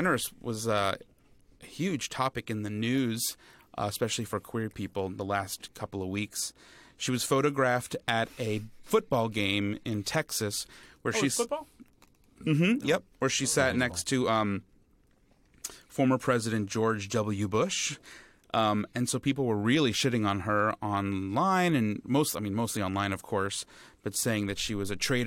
DeGeneres was uh, a huge topic in the news, uh, especially for queer people, in the last couple of weeks. She was photographed at a football game in Texas, where oh, she's football. Mm-hmm. No. Yep. Where she oh, sat next to um, former President George W. Bush. Um, and so people were really shitting on her online, and most, I mean, mostly online, of course, but saying that she was a traitor